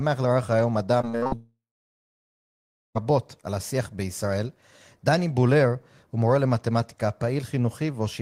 שמח לארח היום אדם מאוד רבות על השיח בישראל. דני בולר הוא מורה למתמטיקה, פעיל חינוכי ואושיית